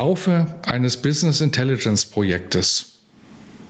Laufe eines Business Intelligence Projektes